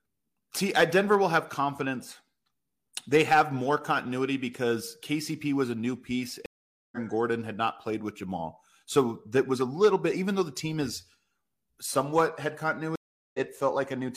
See, at uh, Denver will have confidence. They have more continuity because KCP was a new piece and Aaron Gordon had not played with Jamal. So that was a little bit, even though the team is somewhat had continuity, it felt like a new